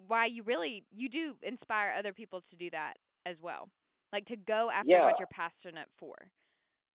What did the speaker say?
why you really you do inspire other people to do that as well like to go after yeah. what you're passionate for